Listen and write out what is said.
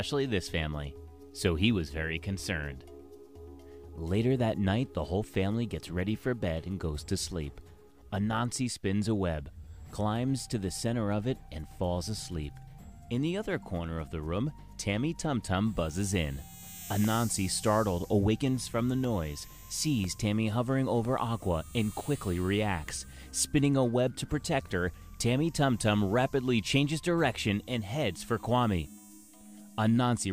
this family, so he was very concerned. Later that night, the whole family gets ready for bed and goes to sleep. Anansi spins a web, climbs to the center of it, and falls asleep. In the other corner of the room, Tammy Tum Tum buzzes in. Anansi, startled, awakens from the noise, sees Tammy hovering over Akua, and quickly reacts. Spinning a web to protect her, Tammy Tum Tum rapidly changes direction and heads for Kwame. Anansi